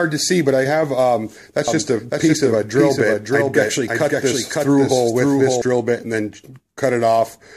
to see, but I have, um, that's just a piece of a drill bit. i actually cut this through hole with this drill bit and then cut it off.